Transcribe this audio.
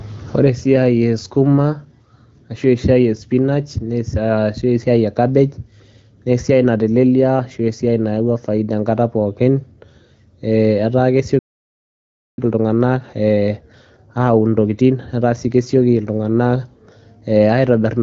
work os sukuma wiki or the work of spinach or the work of cabbage is the work that has been easy or bring profit at all times eh people get easy to plant things or eh people